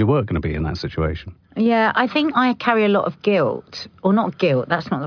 your work going to be in that situation? Yeah, I think I carry a lot of guilt, or not guilt. That's not the